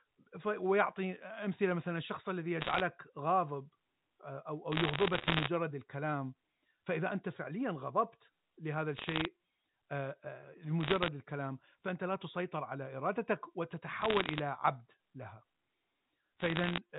ويعطي امثله مثلا الشخص الذي يجعلك غاضب او او يغضبك لمجرد الكلام فاذا انت فعليا غضبت لهذا الشيء لمجرد الكلام فانت لا تسيطر على ارادتك وتتحول الى عبد لها فاذا